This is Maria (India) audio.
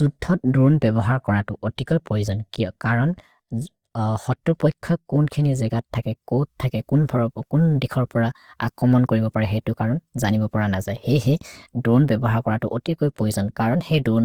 जुथत् द्रोन् बेबहर् करतु ओतिकल् पोइजन् किअ, करन् होतो पएख कुन् खेनि जेगर् थके कुन् फरो प कुन् दिखर् पर आकोमन् करिमु पर हेतु करन्। जनिमु पर्हान् लज हे हे, द्रोन् बेबहर् करतु ओतिकल् पोइजन् करन् हे द्रोन